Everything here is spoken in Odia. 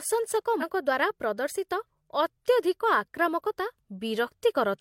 ପ୍ରଶଂସକମାନଙ୍କ ଦ୍ୱାରା ପ୍ରଦର୍ଶିତ ଅତ୍ୟଧିକ ଆକ୍ରାମକତା ବିରକ୍ତିକର